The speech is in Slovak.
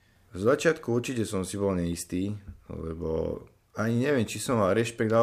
V začiatku určite som si bol neistý, lebo ani neviem, či som mal rešpekt